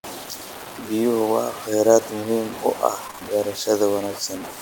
Biyuhu waa kheyraad muhiim u ah beerashada wanaagsan.